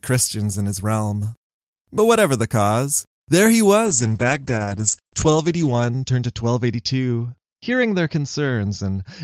Christians in his realm. But whatever the cause, there he was in Baghdad as 1281 turned to 1282, hearing their concerns and